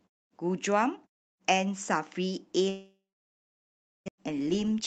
Gu Juan M Saffri A and Lim